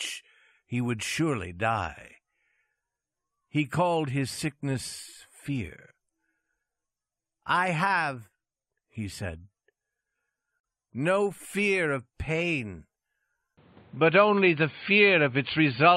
he would surely die. He called his sickness fear. I have, he said, no fear of pain, but only the fear of its result,